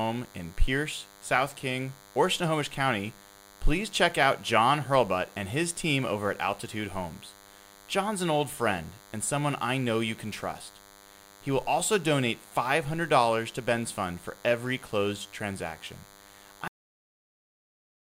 home in Pierce, South King, or Snohomish County, please check out John Hurlbut and his team over at Altitude Homes. John's an old friend and someone I know you can trust. He will also donate $500 to Ben's Fund for every closed transaction. I